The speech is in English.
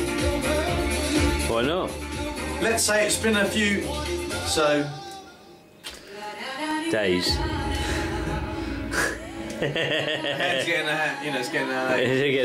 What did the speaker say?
Why not? Let's say it's been a few, so... Days. it's getting a, you know, it's getting a... Is it getting